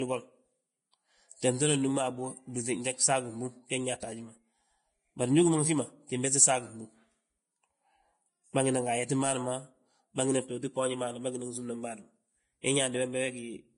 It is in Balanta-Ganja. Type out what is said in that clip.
golla, te we nnúmna a bóo blúŧi, njan gsaagi gbúŋ ge nyaata haji ma. Bari ndu ugí mo ngi fi ma, gimbesi. Bângina nga ayetim bâan ma, bângina ngi btooti boonjim bâan, bângina ngi ginsumnan bâan ma, inyaande wembe we gí